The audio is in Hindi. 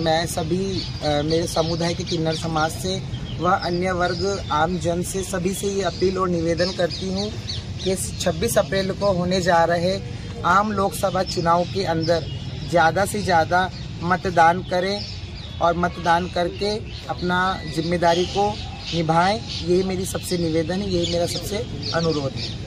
मैं सभी मेरे समुदाय के किन्नर समाज से व अन्य वर्ग आम जन से सभी से ये अपील और निवेदन करती हूँ कि 26 अप्रैल को होने जा रहे आम लोकसभा चुनाव के अंदर ज़्यादा से ज़्यादा मतदान करें और मतदान करके अपना जिम्मेदारी को निभाएं यही मेरी सबसे निवेदन है यही मेरा सबसे अनुरोध है